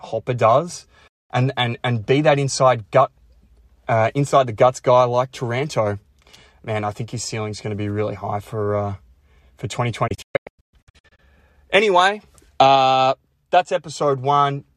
Hopper does, and, and, and be that inside gut, uh, inside the guts guy like Taranto, man, I think his ceiling's going to be really high for, uh, for 2023. Anyway, uh, that's episode one,